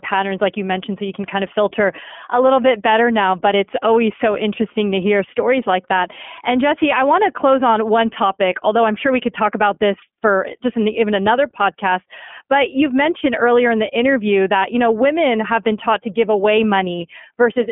patterns, like you mentioned, so you can kind of filter a little bit better now. But it's always so interesting to hear stories like that. And Jesse, I want to close on one topic, although I'm sure we could talk about this for just in the, even another podcast. But you've mentioned earlier in the interview that, you know, women have been taught to give away money versus